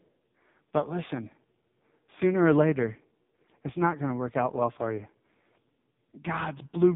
But listen, sooner or later, it's not going to work out well for you. God's